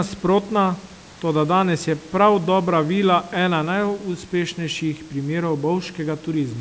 nasprotna, toda danes je prav Dobra vila ena najuspešnejših primerov bovškega turizma.